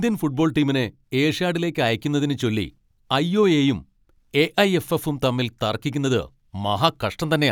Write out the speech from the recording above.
Indian football ടീമിനെ ഏഷ്യാഡിലേക്ക് അയയ്ക്കുന്നതിനെച്ചൊല്ലി ഐ.ഒ.എ.യും, എ.ഐ.എഫ്.എഫും തമ്മിൽ തർക്കിക്കുന്നത് മഹാകഷ്ടം തന്നെയാണ്